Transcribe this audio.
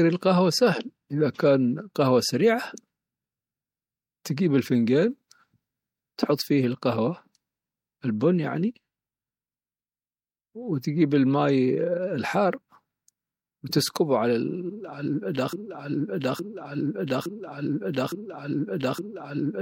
القهوة سهل. إذا كان قهوة سريعة، تجيب الفنجان، تحط فيه القهوة البن يعني، وتجيب الماي الحار وتسكبه داخل